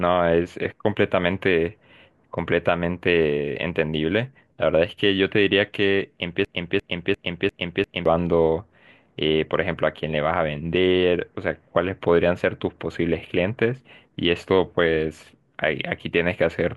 no, es, es completamente, completamente entendible. La verdad es que yo te diría que empieces evaluando, eh, por ejemplo, a quién le vas a vender, o sea, cuáles podrían ser tus posibles clientes. Y esto, pues, ahí- aquí tienes que hacer